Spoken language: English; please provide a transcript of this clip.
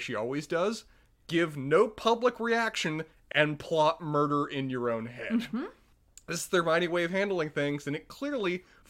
she always does give no public reaction and plot murder in your own head. Mm-hmm. This is their mighty way of handling things, and it clearly